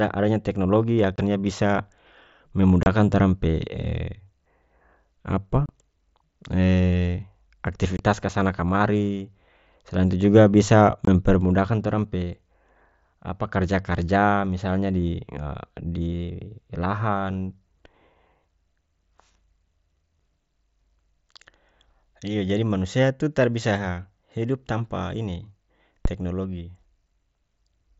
ada- adanya teknologi yah kan bisa memudahkan torang pe apa aktifitas kasana kamari selain itu juga bisa mempermudahkan torang pe apa karja-karja misalnya di di lahan iyo jadi manusia tu tara bisa hidup tampa teknologi.